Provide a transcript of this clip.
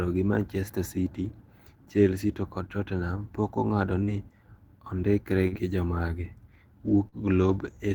gi Manchester City, Chelsea to kod Tottenham pok ong`ado ni ondikre gi jomage (Wuok Globo